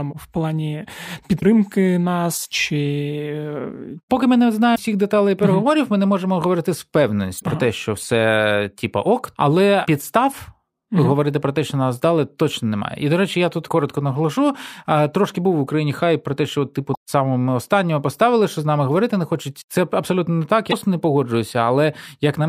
там в плані підтримки нас чи е, поки ми не знаємо всіх деталей переговорів, uh-huh. ми не можемо говорити з певністю про uh-huh. те, що все типа ок, але підстав. Mm-hmm. Говорити про те, що нас дали, точно немає. І до речі, я тут коротко наголошу. Трошки був в Україні хай про те, що типу самими останнього поставили, що з нами говорити не хочуть. Це абсолютно не так. просто не погоджуюся, але як на